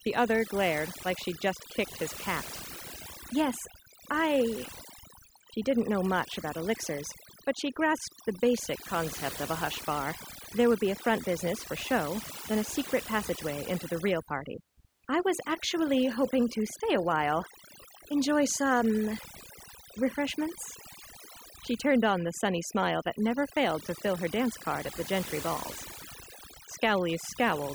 The other glared like she'd just kicked his cat. Yes, I. She didn't know much about elixirs, but she grasped the basic concept of a hush bar. There would be a front business for show, then a secret passageway into the real party. I was actually hoping to stay a while, enjoy some. refreshments? She turned on the sunny smile that never failed to fill her dance card at the gentry balls. Scowley's scowl